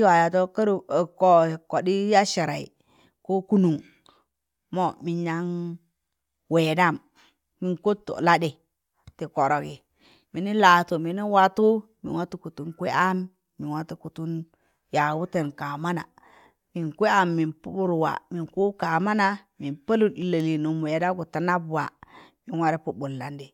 wa yaịzọ kọdịị yaa sẹẹrẹị ko kụnụn mọ mịn yaan wẹẹdam mịn kọtọ ladị tị kọrọgị mịnị ladtọ mịnị watọ mịn yaan kọtọn ya wụtẹn ka mana mịn gwaị am mịn pụbụt wa mịn kwaị am mịn pụbụt wa, mịn kwaị ka mana mịn palụt ị lalịnụm wẹẹ daụ gụ da nabwa mịn warẹ pụbụt landị